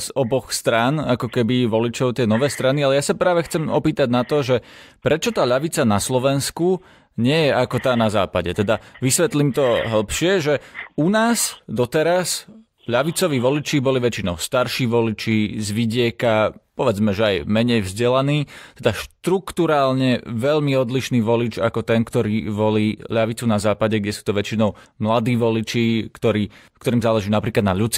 z oboch strán, ako keby voličov tie nové strany, ale ja sa práve chcem opýtať na to, že prečo tá ľavica na Slovensku nie je ako tá na západe. Teda vysvetlím to hĺbšie, že u nás doteraz ľavicoví voliči boli väčšinou starší voliči z vidieka, povedzme, že aj menej vzdelaný, teda štruktúrálne veľmi odlišný volič ako ten, ktorý volí ľavicu na západe, kde sú to väčšinou mladí voliči, ktorý, ktorým záleží napríklad na ľudských